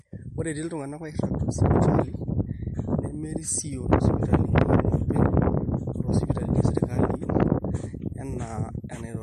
ore entii ooltung'anak oirag sipitali nemerisio toosipitalini ooloopeny o sipitali esirkali enaa